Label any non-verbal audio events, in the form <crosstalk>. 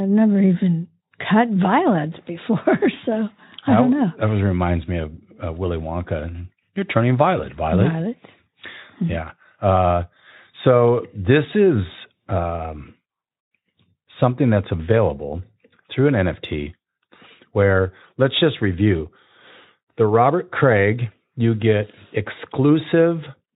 never even cut violets before, <laughs> so I don't know. That was reminds me of uh, Willy Wonka. You're turning violet, violet. Violet. Hmm. Yeah. Uh, so this is um, something that's available through an NFT. Where let's just review the Robert Craig. You get exclusive